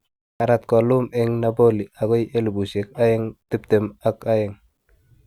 keraat Ghoulam en Napoli agoi elispusiek aeng tiptem ag aeng